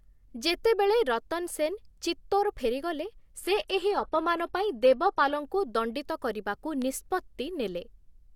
ଯେତେବେଳେ ରତନ ସେନ୍‌ ଚିତ୍ତୋର ଫେରିଗଲେ, ସେ ଏହି ଅପମାନ ପାଇଁ ଦେବପାଲଙ୍କୁ ଦଣ୍ଡିତ କରିବାକୁ ନିଷ୍ପତ୍ତି ନେଲେ ।